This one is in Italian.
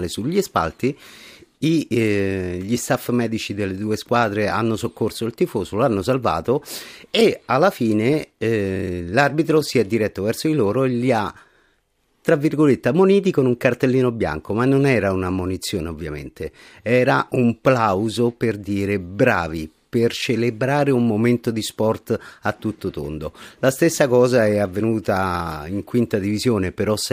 sugli spalti. I, eh, gli staff medici delle due squadre hanno soccorso il tifoso, l'hanno salvato e alla fine eh, l'arbitro si è diretto verso di loro e li ha tra virgolette, ammoniti con un cartellino bianco, ma non era un'ammonizione ovviamente, era un plauso per dire bravi, per celebrare un momento di sport a tutto tondo. La stessa cosa è avvenuta in quinta divisione, però